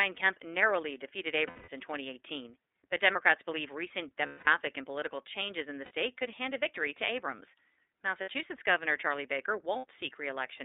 Kemp narrowly defeated Abrams in 2018, but Democrats believe recent demographic and political changes in the state could hand a victory to Abrams. Massachusetts Governor Charlie Baker won't seek reelection